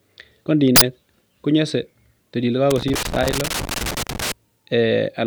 ko ndinet konyose tor ile kakosir sait lo